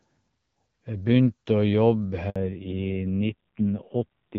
Jeg begynte å jobbe her i nitten